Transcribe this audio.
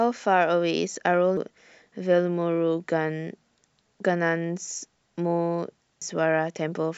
Far away IS Arulmigu Velmurugan Gnanamuneeswarar Temple